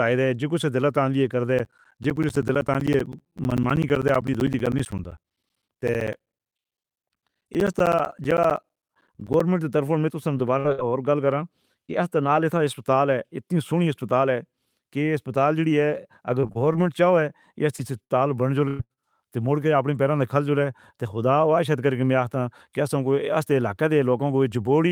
منمانی کر دے اپݨی۔